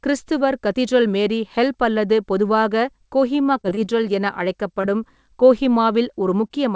கிரிஸ்துவர் cathedral Mary help அல்லது பொதுவாக Kohima cathedral என அழைக்கப்படும், கோஹிமாவில் ஒரு முக்கிய